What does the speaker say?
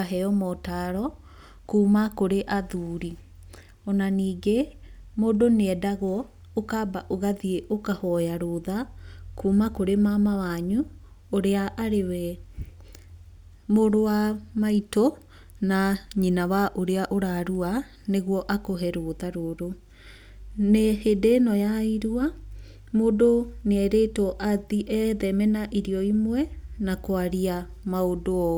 cikaheyo motaro kuma kũrĩ athuri. Ona ningĩ mũndũ nĩ endagwo ũkamba ũgathiĩ ũkahoya rũtha kuma kũrĩ mama wanyu ũrĩa arĩwe mũrũ wa maitũ na nyina wa ũrĩa ũrarua, nĩguo akũhe rũtha rũrũ. Nĩ, hĩndĩ ĩno ya irua, mũndũ nĩ erĩtwo etheme na irio imwe na kwaria maũndũ o